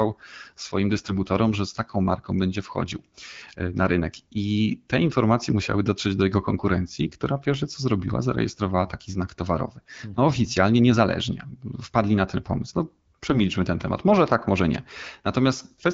swoim dystrybutorom, że z taką marką będzie wchodził e, na rynek. I te informacje musiały dotrzeć do jego konkurencji, która pierwsze co zrobiła, zarejestrowała taki znak towarowy. No mhm. oficjalnie, niezależnie. Wpadli na ten pomysł. No przemilczmy ten temat. Może tak, może nie. Natomiast kwestia